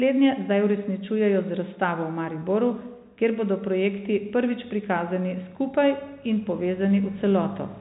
Slednje zdaj uresničujejo z razstavo v Mariboru, kjer bodo projekti prvič prikazani skupaj in povezani v celoto.